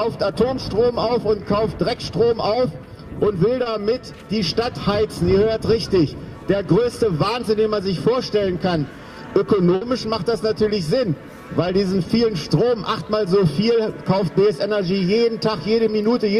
kauft Atomstrom auf und kauft Dreckstrom auf und will damit die Stadt heizen. Ihr hört richtig. Der größte Wahnsinn, den man sich vorstellen kann. Ökonomisch macht das natürlich Sinn, weil diesen vielen Strom, achtmal so viel, kauft BS Energy jeden Tag, jede Minute, jede